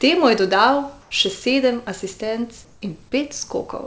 temu je dodal še sedem asistenc in pet skokov.